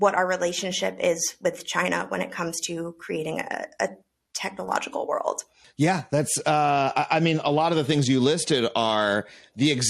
what our relationship is with China when it comes to creating a, a technological world. Yeah, that's, uh, I mean, a lot of the things you listed are the